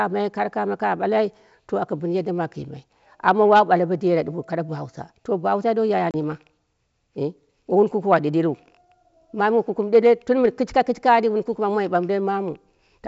kamai kara kamekamai ka ɓalai to aka bɨn yadda mɨ akɨ. yimai amma wawu ɓale bo dera ɗɨmɨn ka bo hansha to bo haushai dou yaya an yima nyi woi wun ku kuwa deɗeku, mamu wu kukumu ɗeɗel tun mɨn kɨshka kɨshikaɗi wun kukuma moi ɓambɨren mamu ta